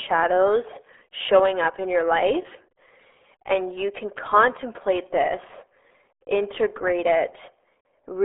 shadows showing up in your life. And you can contemplate this, integrate it,